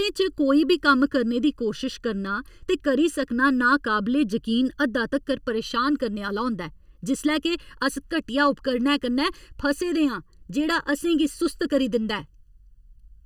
च कोई बी कम्म करने दी कोशश करना ते करी सकना नाकाबले जकीन हद्दा तक्कर परेशान करने आह्‌ला होंदा ऐ जिसलै के अस घटिया उपकरणै कन्नै फसे दे आं जेह्ड़ा असें गी सुस्त करी दिंदा ऐ।